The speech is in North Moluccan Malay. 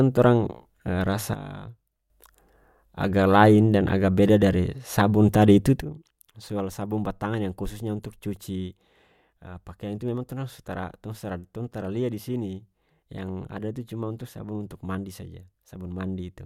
yang torang rasa agak lain dan agak beda dari sabun tadi itu tu soal sabong batangan yang khususnya untuk cuci pakeang itu memang torang so tara tong so tara tong tara lia disini yang ada itu cuma untuk sabong untuk mandi saja sabun mandi itu.